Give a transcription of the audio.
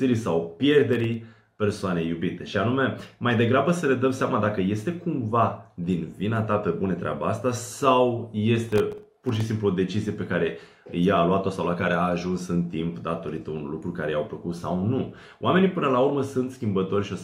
sau pierderii persoanei iubite. Și anume, mai degrabă să le dăm seama dacă este cumva din vina ta pe bune treaba asta sau este pur și simplu o decizie pe care ea a luat-o sau la care a ajuns în timp datorită unui lucru care i-au plăcut sau nu. Oamenii până la urmă sunt schimbători și o să